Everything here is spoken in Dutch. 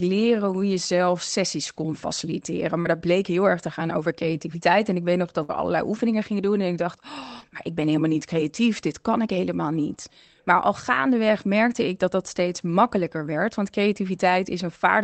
leren hoe je zelf sessies kon faciliteren. Maar dat bleek heel erg te gaan over creativiteit. En ik weet nog dat we allerlei oefeningen gingen doen. En ik dacht, oh, maar ik ben helemaal niet creatief. Dit kan ik helemaal niet. Maar al gaandeweg merkte ik dat dat steeds makkelijker werd. Want creativiteit is een vaardigheid.